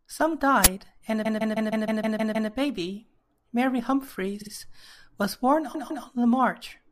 Some died and a baby, Mary Humphries, was born on the march.